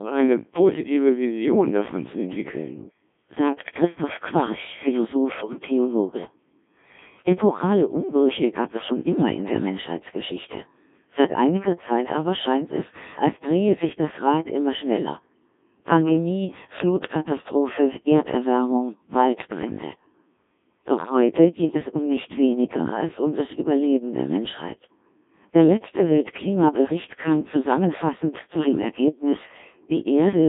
eine positive Vision davon zu entwickeln. Sagt Christoph Quarch, Philosoph und Theologe. Epochale Umbrüche gab es schon immer in der Menschheitsgeschichte. Seit einiger Zeit aber scheint es, als drehe sich das Rad immer schneller. Pandemie, Flutkatastrophe, Erderwärmung, Waldbrände. Doch heute geht es um nicht weniger als um das Überleben der Menschheit. Der letzte Weltklimabericht kam zusammenfassend zu dem Ergebnis, die Erde